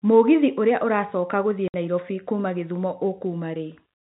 mũgithi ũria ũracoka gũthiĩ nairobi kuuma githumo ũkuma rĩ